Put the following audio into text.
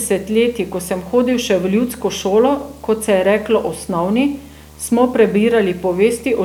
desetletji, ko sem hodil še v ljudsko šolo, kot se je reklo osnovni, smo prebirali povesti